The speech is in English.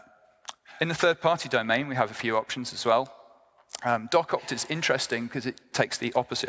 in the third-party domain, we have a few options as well. Um, DocOpt is interesting because it takes the opposite